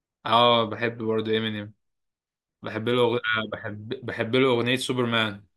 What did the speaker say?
اه بحب برضه امينيم بحب له أغ... آه، بحب بحب له اغنيه سوبرمان